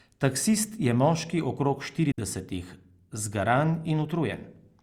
Taksist je moški okrog štiridesetih, zgaran in utrujen.